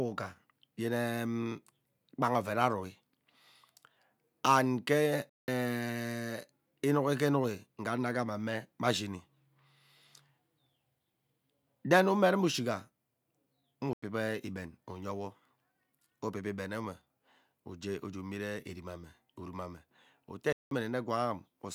awogha yene eee mm kpang oven arue and ke eee inugi ke inugi ngha ano gham ame be ashiui then umeruma ushiga uwuu ibib igben uyewo ibib igbenewo ugee, ugee meet erimane uruma utee iromime nne gwanme